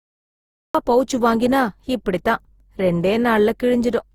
இந்த பெளச்சு வாங்கினா இப்படித் தான். ரெண்டே நாள்ல கிழிஞ்சிடும்.